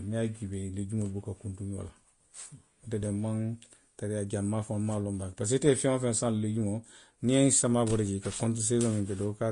niŋ i ye a juubee leegumoolu buka kuntu ňoŋ na. Nte de nmaŋ. nte jaw maafaŋo nmaŋ a loŋ baake. Parisiko ite ye feŋ woo feŋ saŋ leegumoo, niŋ samaa bota jee fo konturu seesoŋo bota jee wo ka